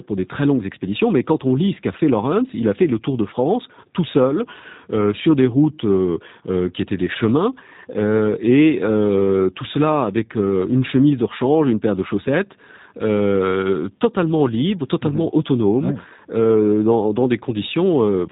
pour des très longues expéditions. Mais quand on lit ce qu'a fait Lawrence, il a fait le tour de France tout seul sur des routes qui étaient des chemins, et tout cela avec une chemise de rechange, une paire de chaussettes. totalement libre, totalement mmh. autonome, dans, dans, des conditions